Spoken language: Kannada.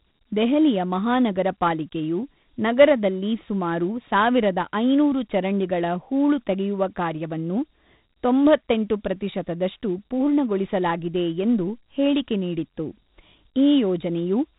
ದೆಹಲಿಯ ಮಹಾನಗರ ಪಾಲಿಕೆಯು ನಗರದಲ್ಲಿ ಸುಮಾರು ಒಂದು ಸಾವಿರದ ಐನೂರು ಚರಂಡಿಗಳ ಹೂಳು ತೆಗೆಯುವ ಕಾರ್ಯವನ್ನು ತೊಂಬತ್ತೆಂಟು ಪ್ರತಿಶತದಷ್ಟು ಪೂರ್ಣಗೊಳಿಸಲಾಗಿದೆ ಎಂದು ಹೇಳಿಕೆ ನೀಡಿತ್ತು, ಈ ಯೋಜನೆಯು